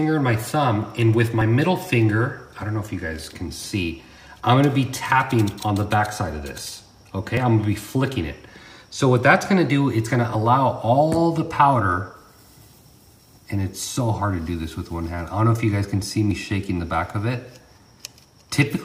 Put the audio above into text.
finger and my thumb, and with my middle finger, I don't know if you guys can see, I'm gonna be tapping on the backside of this, okay? I'm gonna be flicking it. So what that's gonna do, it's gonna allow all the powder, and it's so hard to do this with one hand. I don't know if you guys can see me shaking the back of it. Typically